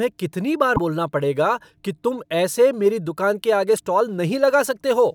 कितनी बार बोलना पड़ेगा कि तुम ऐसे मेरी दुकान के आगे स्टॉल नहीं लगा सकते हो?